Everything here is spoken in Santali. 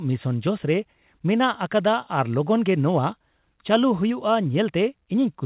ᱢᱤᱥᱚᱱ ᱡᱚᱥ ᱨᱮ ᱢᱮᱱᱟᱜ ᱟᱠᱟᱫᱟ ᱟᱨ ᱞᱚᱜᱚᱱ ᱜᱮ ᱱᱚᱶᱟ ᱪᱟᱹᱞᱩ ᱦᱩᱭᱩᱜᱼᱟ ᱧᱮᱞᱛᱮ ᱤᱧᱤᱧ